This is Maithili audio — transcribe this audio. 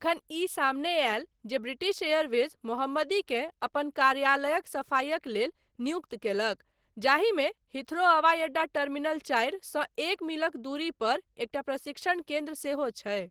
तखन ई सामने आयल जे ब्रिटिश एयरवेज मोहम्मदीकेँ अपन कार्यालयक सफाइक लेल नियुक्त कयलक जाहिमे हीथ्रो हवाई अड्डा टर्मिनल चारि सँ एक मीलक दूरी पर एकटा प्रशिक्षण केन्द्र सेहो छै।